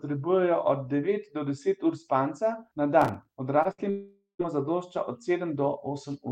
potrebujejo od devet do deset ur spanca na dan, odraslim večinoma zadošča od sedem do osem